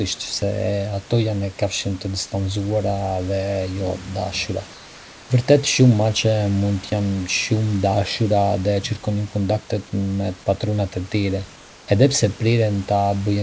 është se ato janë kafshë të distancuara dhe jo të dashura. Vërtet, shumë mace mund të jenë shumë të dashura dhe kërkojnë kontaktin me partuna e tyre, edhe pse priren ta bëjnë